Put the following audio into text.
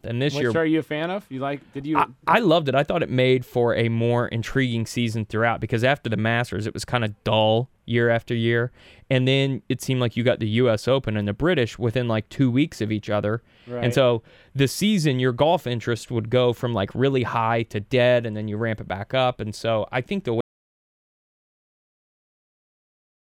And this Which year, are you a fan of? You like? Did you? I, I, loved it. I thought it made for a more intriguing season throughout because after the Masters, it was kind of dull year after year, and then it seemed like you got the U.S. Open and the British within like two weeks of each other, right. and so the season your golf interest would go from like really high to dead, and then you ramp it back up. And so I think the way